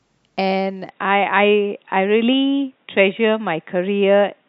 and I I I really treasure my career